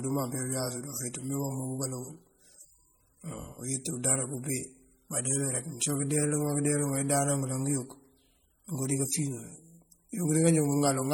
ndumaŋ keyá bayas dí ufeenţu baloŋ. Uyët, undarëk, umpí panţëliriţ mëncíbá këndeelan këndeelan ngël akëndáana ngël angëyok ngonko díka finú, yunk dí anganjoon ngëŋalu.